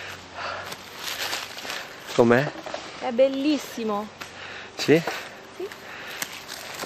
Com'è? È bellissimo. Sì? Sì.